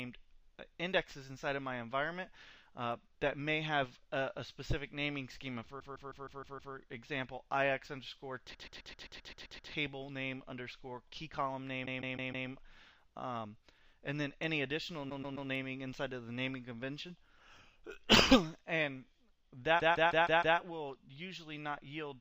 named uh, indexes inside of my environment uh, that may have a, a, specific naming schema. For example, ix underscore table name underscore key column name, um, and then any additional naming inside of the naming convention. and that will usually not yield